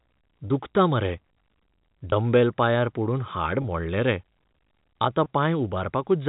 दुखता मरे. डम्बेल पांयांर पडून हाड मोडलें रे. आतां पांय उबारपाकूच